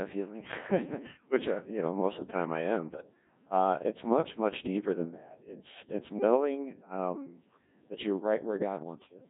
of feeling, which uh, you know most of the time I am, but uh, it's much much deeper than that. It's it's knowing um, that you're right where God wants you,